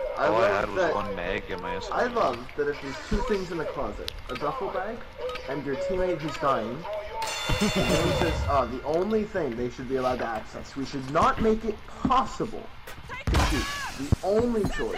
I all I had was that, one mag in my SMG. I love that if there's two things in the closet, a duffel bag and your teammate who's dying, those are the only thing they should be allowed to access. We should not make it possible to shoot. The only choice